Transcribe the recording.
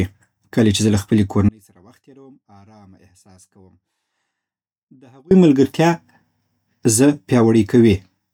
کله چې زه له خپلې کورنۍ ملګرتیا زه پیاوړی کوي.